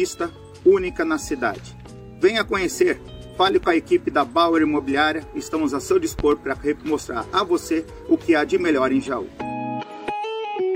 vista única na cidade. Venha conhecer, fale com a equipe da Bauer Imobiliária, estamos a seu dispor para mostrar a você o que há de melhor em Jaú.